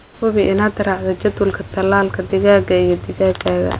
Hubi inaad raacdo jadwalka tallaalka digaagga iyo digaagga.